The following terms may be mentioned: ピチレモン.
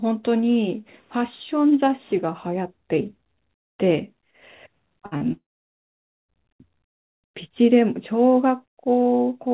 本当にファッション雑誌が流行っていて、あピチレモン、小学校高